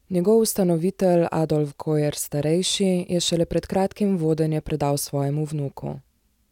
Njegov ustanovitelj Adolf Gojer starejši je šele pred kratkim vodenje predal svojemu vnuku.